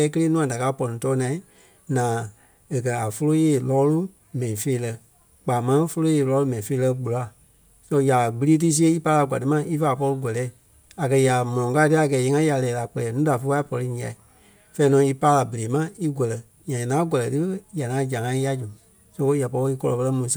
kelee nûa da káa pɔni too naa, naa e kɛ̀ a fólo yée lɔɔlu mɛi feerɛ kpaa máŋ fólo yée lɔɔlu mɛi feerɛ gbura. So nya ɓa kpiri ti siɣe e pai kwa ti ma ífa pɔri kɔlɛɛ. A kɛ̀ ya ɓa mɔlɔŋ kao ti a kɛ̀ íyee-ŋa ya lɛ́ɛ la kpɛlɛɛ núu da fe pai pɔri yai fɛ̂ɛ nɔ í pai la bere ma í gɔ̀lɛ ya ŋaŋ gɔ̀lɛ ti ya ŋaŋ zãa ya zu. So ya pɔri í kɔlɔ pɛrɛ mu